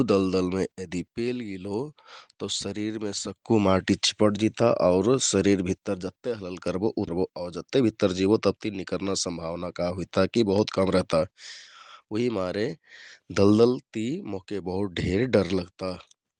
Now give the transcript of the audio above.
दलदलमे यदि पेलगिलो तौ शरिरमे सक्कु माटि चिपटजिता आउर शरिर भित्तर जत्ते हलल् करबो करबो । आउ जत्ते भित्तर जाइबो तबति निकर्ना सम्भावना का हुइता कि बहुत कम रेहता उहिमारे दलदल ति मोहके बहुत ढेर डर लगता ।